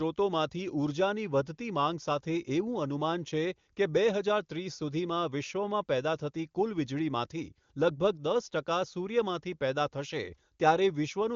સ્રોતોમાંથી ઉર્જાની વધતી માંગ સાથે એવું અનુમાન છે કે બે હજાર ત્રીસ સુધીમાં વિશ્વમાં પેદા થતી કુલ વીજળીમાંથી લગભગ દસ ટકા સૂર્યમાંથી પેદા થશે ત્યારે વિશ્વનું